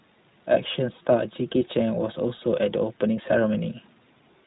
action star Jackie Chan was also at the opening ceremony